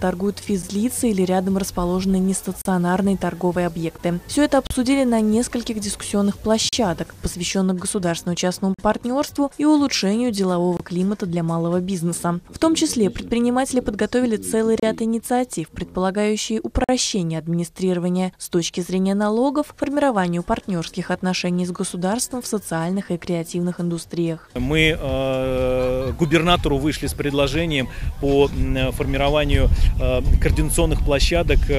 торгуют физлицы или рядом расположены нестационарные торговые объекты? Все это обсудили на нескольких дискуссионных площадок, посвященных государственному частному партнерству и улучшению делового климата для малого бизнеса. В том числе предприниматели подготовили целый ряд инициатив, предполагающие упрощение администрирования, точки зрения налогов, формированию партнерских отношений с государством в социальных и креативных индустриях. Мы э, губернатору вышли с предложением по формированию э, координационных площадок э,